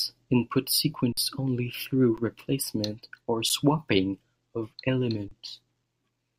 input sequence only through replacement or swapping of elements.